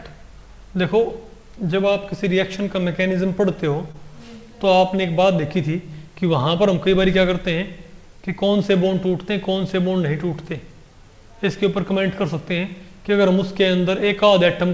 देखो जब आप किसी रिएक्शन का मैकेनिज्म पढ़ते हो तो आपने एक बात देखी थी कि वहाँ पर हम कई बार क्या करते हैं कि कौन से बोन टूटते हैं कौन से बोन नहीं टूटते इसके ऊपर कमेंट कर सकते हैं कि अगर हम उसके अंदर एक आध एटम